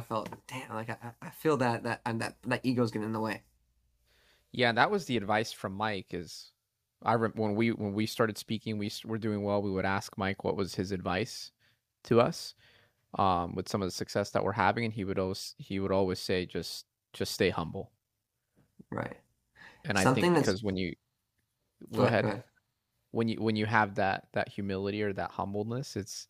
felt, damn, like I, I feel that that and that that ego's getting in the way. Yeah, that was the advice from Mike. Is I re- when we when we started speaking, we were doing well. We would ask Mike what was his advice, to us um, with some of the success that we're having, and he would always he would always say just just stay humble. Right. And Something I think that's... because when you go, ahead, when you when you have that that humility or that humbleness, it's